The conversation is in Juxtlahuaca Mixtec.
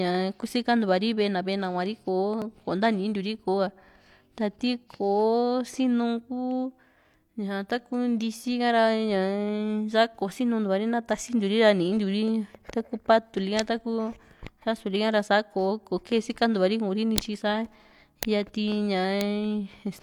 kusikantuari ve´e na ve´e na kuari ko kò´o ntanintiu ri koka tiko sinu ku ña taku ntisi ha´ra ña sa kò´o sinuntuari na tasintiuri ra nii ntiu ri taku patuli ka taku asu ri´a ra sa kò´o kee sikantuari ku´ri nityi sa yati ista